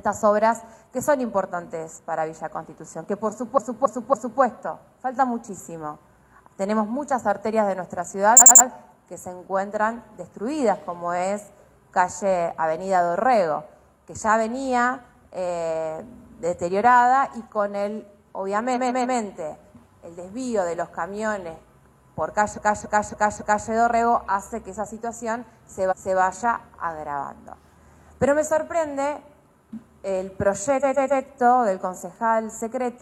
estas obras que son importantes para Villa Constitución, que por supuesto falta muchísimo. Tenemos muchas arterias de nuestra ciudad que se encuentran destruidas, como es calle Avenida Dorrego, que ya venía eh, deteriorada y con el, obviamente, el desvío de los camiones por calle Dorrego hace que esa situación se vaya agravando. Pero me sorprende el proyecto del concejal secreto